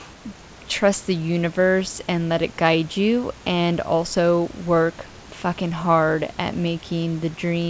trust the universe and let it guide you, and also work fucking hard at making the dreams